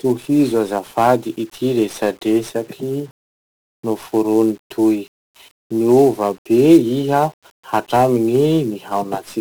Tohizo azafady ity resadresaky noforony toy: niova be iha hatramin'ny nihaonantsika